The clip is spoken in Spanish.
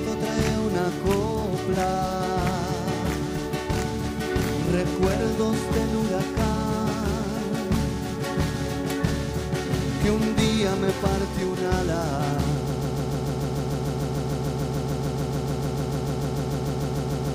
recuerdos del huracán que un día me partió un ala